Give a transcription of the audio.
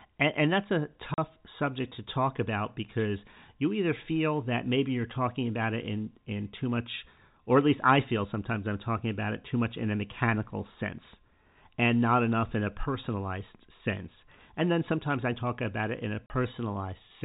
And, and, that's a tough subject to talk about because you either feel that maybe you're talking about it in, in too much, or at least I feel sometimes I'm talking about it too much in a mechanical sense and not enough in a personalized sense. And then sometimes I talk about it in a personalized